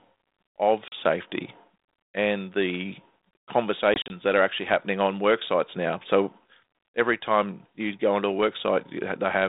of safety and the conversations that are actually happening on work sites now. So every time you go onto a work site, they have